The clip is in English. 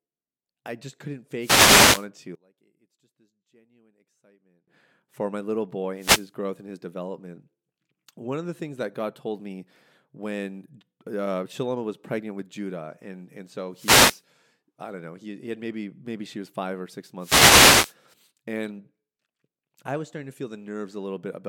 I just couldn't fake it if I wanted to. Like it, it's just this genuine excitement for my little boy and his growth and his development. One of the things that God told me when uh, was pregnant with Judah, and and so he was, I don't know, he, he had maybe maybe she was five or six months along, and I was starting to feel the nerves a little bit